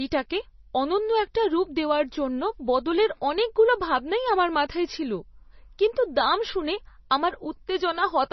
গাড়িটাকে অনন্য একটা রূপ দেওয়ার জন্য বদলের অনেকগুলো ভাবনাই আমার মাথায় ছিল, কিন্তু দাম শুনে আমার উত্তেজনা